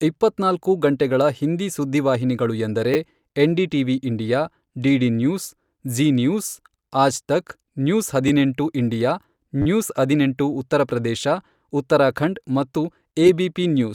ಇಪ್ಪತ್ನಾಲ್ಕು ಗಂಟೆಗಳ ಹಿಂದಿ ಸುದ್ದಿ ವಾಹಿನಿಗಳು ಎಂದರೆ, NDTV India, DD News, Zee News, Aaj Tak, News ಹದಿನೆಂಟು ಇಂಡಿಯಾ, ನ್ಯೂಸ್ ಹದಿನೆಂಟು ಉತ್ತರ ಪ್ರದೇಶ ಉತ್ತರಾಖಂಡ್ ಮತ್ತು ಎಬಿಪಿ ನ್ಯೂಸ್.